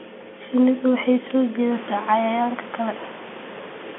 Shinnidu waxay soo jiidataa cayayaanka kale.